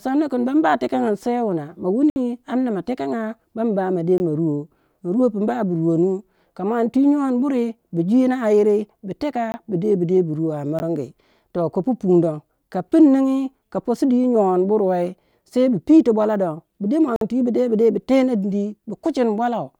samna kin bam ba ma tekangin sei wuna ma wuni amna ma tekenga bam ba ma de ma ruwo, ma ruwo pu amba bu ruwonnu ka muon twi nyodi buri bu jwina ayiri bu teka bu de bu de bu ruwo a miringi toh kopu pun don ka pun ningi ka posi di nyon bur wei sei bu pito bwala don bu de muanti bude bu tene dindi, ku kuchin bwalau